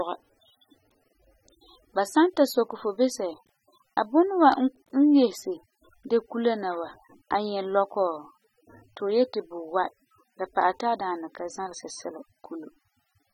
pɔga. Ba san ta soke fu bisɛ Abubɔ wa n yese gee kula na wa, a nyɛ lɔkɔ? Ti fu yeti buwai, la pa'alɛ ti a daana ka zalɛ sɛsɛla kulum.